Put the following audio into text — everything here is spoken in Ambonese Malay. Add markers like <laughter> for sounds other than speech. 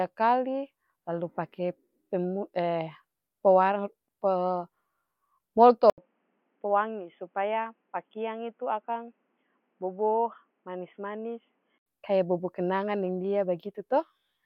kali baru pak <hesitation> <hesitation> molto pewangi supaya pakiang itu akang bobo manis-manis kaya bobo kenangan deng dia bagitu to.